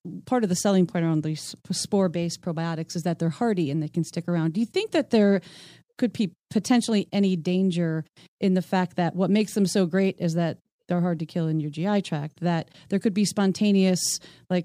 part of the selling point around these spore based probiotics is that they're hardy and they can stick around. Do you think that there could be potentially any danger in the fact that what makes them so great is that they're hard to kill in your GI tract, that there could be spontaneous like